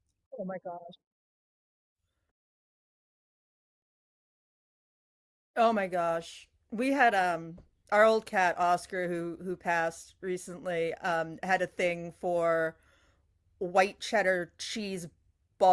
Oh my God. Oh my gosh. We had um our old cat Oscar who who passed recently um had a thing for white cheddar cheese